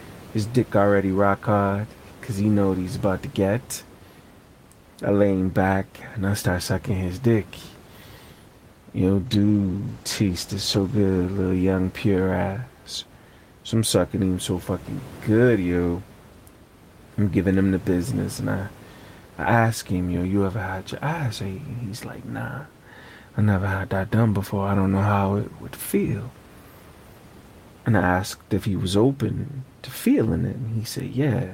His dick already rock hard, cause he know what he's about to get. I him back and I start sucking his dick. Yo, dude, taste is so good, little young pure ass. So I'm sucking him so fucking good, yo. I'm giving him the business and I, I ask him, yo, you ever had your ass He's like, nah, I never had that done before. I don't know how it would feel and I asked if he was open to feeling it. And he said, Yeah.